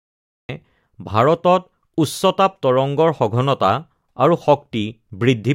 ভাৰতত উচ্চতাপ তৰংগৰ সঘনতা আৰু শক্তি বৃদ্ধি